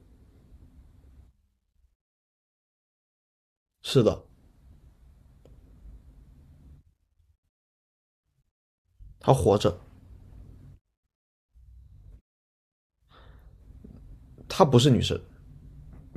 是的，他活着，他不是女生，